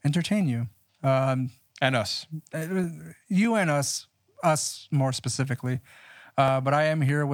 entertain you. Um, and us. You and us, us more specifically. but I am here